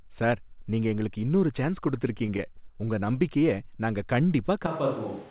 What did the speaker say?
sir, நீங்க எங்களுக்கு இன்னொரு சான்ஸ் குடுத்திருக்கீங்க, உங்க நம்பிக்கைய நாங்க கண்டிப்பா காப்பாத்துவோம்